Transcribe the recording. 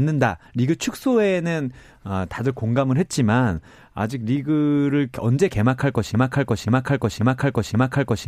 않는다. 리그 축소에는 어, 다들 공감을 했지만 아직 리그를 언제 개막할 것인가에